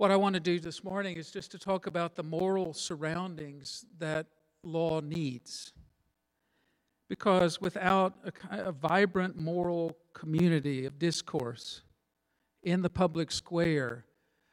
What I want to do this morning is just to talk about the moral surroundings that law needs. Because without a, a vibrant moral community of discourse in the public square,